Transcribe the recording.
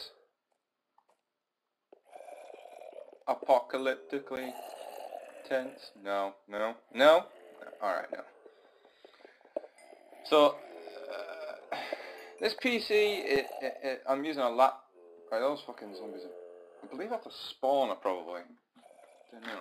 apocalyptically tense. No, no, no. Alright, no. So, uh, this PC, it, it, it, I'm using a lap. Right, those fucking zombies I believe that's a spawner, probably. I don't know.